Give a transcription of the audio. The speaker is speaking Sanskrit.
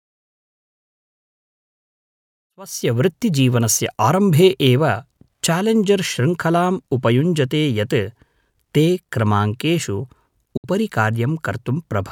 बहु संख्याकाः क्रीडालवः स्वस्य वृत्तिजीवनस्य आरम्भे एव चालेञ्जर् श्रृङ्खलाम् उपयुञ्जते यत् ते क्रमाङ्केषु उपरि कार्यं कर्तुं